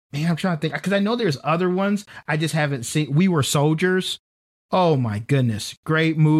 man, I'm trying to think because I know there's other ones I just haven't seen. We were soldiers. Oh my goodness, great movie.